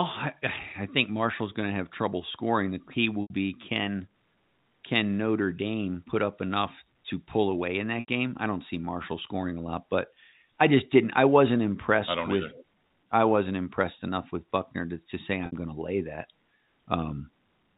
I, I think Marshall's going to have trouble scoring. The key will be can can Notre Dame put up enough to pull away in that game? I don't see Marshall scoring a lot, but I just didn't. I wasn't impressed I with. Either. I wasn't impressed enough with Buchner to, to say I'm going to lay that. Um,